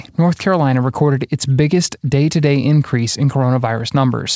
North Carolina recorded its biggest day to day increase in coronavirus numbers,